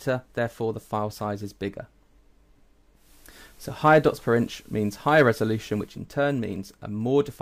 therefore the file size is bigger. So higher dots per inch means higher resolution, which in turn means a more defined